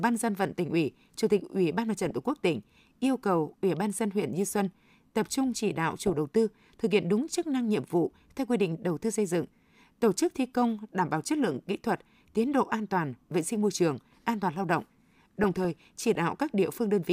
ban dân vận tỉnh ủy, chủ tịch Ủy ban Mặt trận Tổ quốc tỉnh yêu cầu Ủy ban dân huyện Như Xuân tập trung chỉ đạo chủ đầu tư thực hiện đúng chức năng nhiệm vụ theo quy định đầu tư xây dựng, tổ chức thi công đảm bảo chất lượng kỹ thuật, tiến độ an toàn vệ sinh môi trường, an toàn lao động, đồng thời chỉ đạo các địa phương đơn